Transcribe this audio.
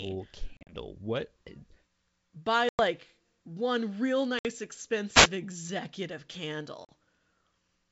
Level candle. What? Buy like one real nice expensive executive candle.